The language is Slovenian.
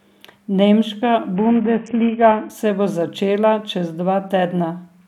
Nemška bundesliga se bo začela čez dva tedna.